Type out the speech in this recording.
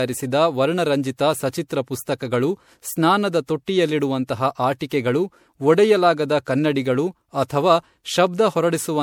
ತಯಾರಿಸಿದ ವರ್ಣರಂಜಿತ ಸಚಿತ್ರ ಪುಸ್ತಕಗಳು, ಸ್ನಾನದ ತೊಟ್ಟಿಯಲ್ಲಿಡುವಂತಹ ಆಟಿಕೆಗಳು, ಒಡೆಯಲಾಗದ ಕನ್ನಡಿಗಳು, ಅಥವಾ ಶಬ್ಧ ಹೊರಡಿಸುವಂತಹ